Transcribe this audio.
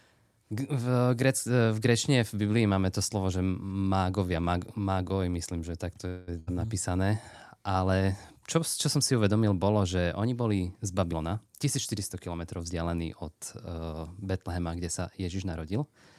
V, grec, v grečne v Biblii máme to slovo, že mágovia, mág, mágoj, myslím, že takto je tam mhm. napísané. Ale čo, čo som si uvedomil bolo, že oni boli z Babylona, 1400 km vzdialení od uh, Betlehema, kde sa Ježiš narodil.